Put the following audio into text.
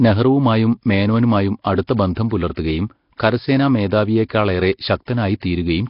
നെഹ്റുവുമായും മേനോനുമായും അടുത്ത ബന്ധം പുലർത്തുകയും കരസേനാ മേധാവിയെക്കാളേറെ ശക്തനായി തീരുകയും